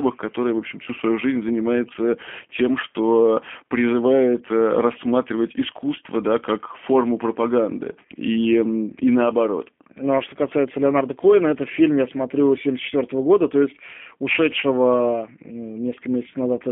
которая, в общем, всю свою жизнь занимается тем, что призывает э, рассматривать искусство, да, как форму пропаганды и, и наоборот. Ну а что касается Леонарда Коина, это фильм я смотрю 1974 года, то есть ушедшего несколько месяцев назад из